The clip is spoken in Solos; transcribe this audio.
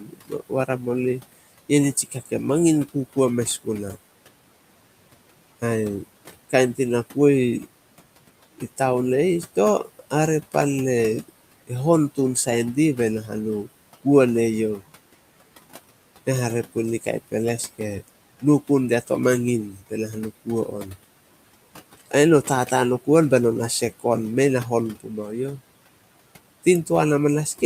waramolih yi nitsi ka ke mangin kukuo mes guna. Ain kain tina kuo i taon e ih, sto. Hare pan ne hon tun sai dih be nahanu kuo ne youh. Mea hare puh nikai peles ke nu ku dia to mangin be nahanu kuo on. Ai no tataan oku on beno na sek on, mei na hon pumao youh. Tin toan amanas keis